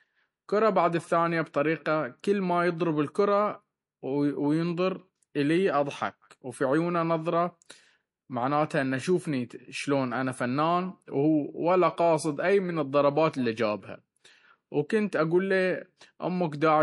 كرة بعد القانية بطريقة كلما يضرب الكرة وينظر الي اضحك وفي عيونه نظرة معانتها انه شوفني شلون انا فنان وهو ولا قاصد اي من الضربات اللي جابها, وكنت اقوليه أمك داعية